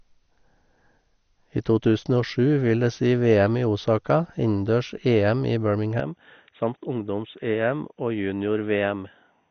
I 2007 vil det si VM i Osaka , innendørs-EM i Birmingham, samt ungdoms-EM og junior-VM.